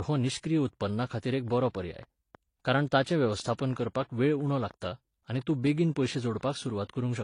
हो निष्क्रिय उत्पन्नाखातीर एक बरो पर्याय. कारण ताचें वेवस्थापन करपाक वेळ उणो लागता, आनी तूं बेगीन पयशे जोडपाक सुरवात करूंक